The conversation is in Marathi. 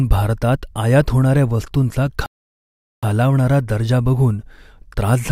भारतात आयात होणाऱ्या वस्तूंचा खालावणारा दर्जा बघून त्रास